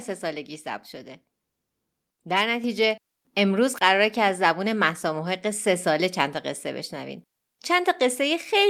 سه سالگی ثبت شده در نتیجه امروز قراره که از زبون محسا محق سه ساله چند تا قصه بشنوین چند تا قصه خیلی